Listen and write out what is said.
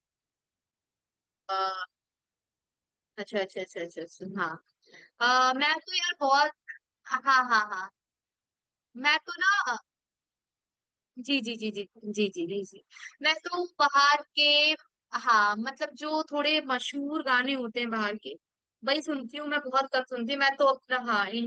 अ, अच्छा अच्छा अच्छा अच्छा अच्छा हाँ अ, मैं तो यार बहुत हाँ हाँ हाँ हाँ। मैं तो ना जी जी जी जी जी जी जी जी मैं तो बाहर के हाँ मतलब जो थोड़े मशहूर गाने होते हैं बाहर के वही सुनती हूँ मैं बहुत कम सुनती हूँ मैं तो अपना हाँ